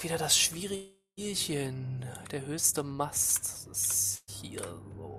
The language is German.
Wieder das schwierige Spielchen. Der höchste Mast. Das ist hier so.